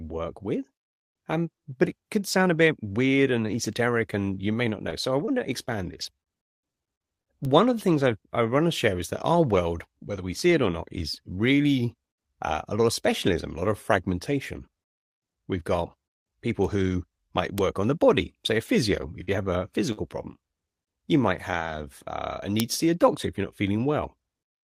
work with. Um, but it could sound a bit weird and esoteric, and you may not know. So, I want to expand this. One of the things I, I want to share is that our world, whether we see it or not, is really uh, a lot of specialism, a lot of fragmentation. We've got people who might work on the body, say a physio, if you have a physical problem. You might have uh, a need to see a doctor if you're not feeling well.